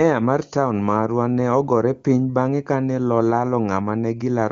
Meya mar taon marwa ne ogore piny bang'e kane lolalo ng'ama ne gi